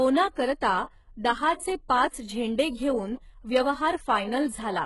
होना करता दहा चे पाच झेंडे घेऊन व्यवहार फायनल झाला.